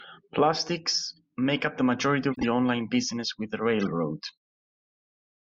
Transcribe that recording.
Plastics make up the majority of the online business with the railroad.